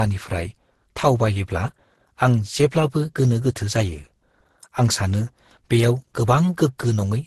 गलानिफ्राय थाव बायोब्ला आं जेब्लाबो गोनो-गोथो जायो। आं सानो बेयाव गोबां गोग्गो-नङै